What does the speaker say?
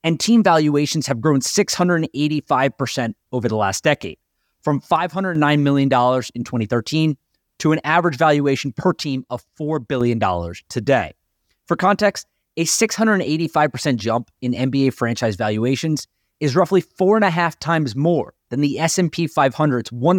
and team valuations have grown 685% over the last decade, from $509 million in 2013 to an average valuation per team of $4 billion today. For context, a 685% jump in NBA franchise valuations is roughly four and a half times more than the S&P 500's